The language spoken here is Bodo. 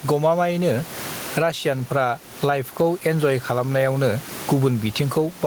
गमामायैनो रासियानफ्रा लाइफखौ एन्जय खालामनायावनो गुबुन बिथिंखौ